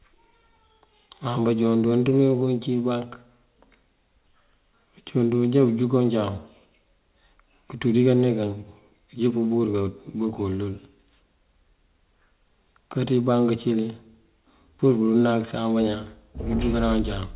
Má banjoon jooţ mee kowí uncí bank. Banjoon jonjá bujúkan uncáam kënţú ţí kaneekan kënjëp bur kambëk uwul. Koo cí bank cëli pur pënankësan bañaan pëjúkanan uncáam